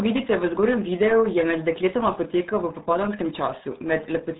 vidite v zgornjem videu, je med dekletoma potekal v popoldanskem času, med